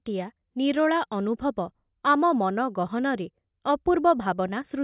ନିରୋଳା ଅନୁଭବ, ଆମ ମନ ଗହନରେ, ଅପୂର୍ବ ଭାବନା